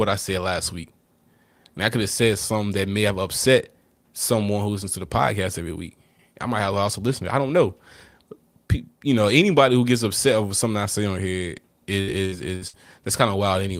what I said last week. I, mean, I could have said something that may have upset someone who listens to the podcast every week. I might have lost a listener. I don't know. Pe- you know, anybody who gets upset over something I say on here is is, is that's kind of wild anyway.